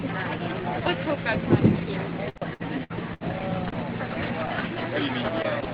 Rückfluggang kann ich hier. What do you